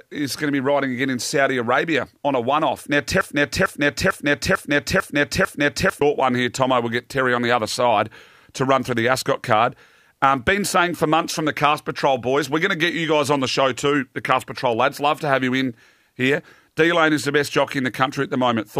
is going to be riding again in Saudi Arabia on a one off. Now, Terry short one here, Tomo. We'll get Terry on the other side to run through the Ascot card. Um, been saying for months from the Cast Patrol boys, we're going to get you guys on the show too, the Cast Patrol lads. Love to have you in here. D Lane is the best jockey in the country at the moment.